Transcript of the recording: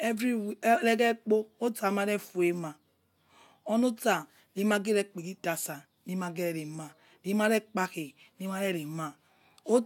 ereghe̱ kpo o̱tsa̱ marefuema̱ onotsa̱ rimagereḵpeghitasa̱ ni̱ magereremaẖ rimarekpa akei ni̱ marerema̱